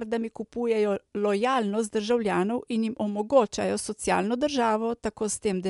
kupujejo lojalnost državljanov in jim omogočajo socialno državo, tako s tem